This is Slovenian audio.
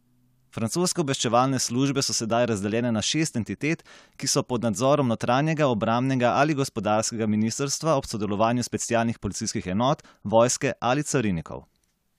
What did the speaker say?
Francoske obveščevalne službe so sedaj razdeljene na šest entitet, ki so pod nadzorom notranjega, obrambnega ali gospodarskega ministrstva ob sodelovanju specialnih policijskih enot, vojske ali carinikov.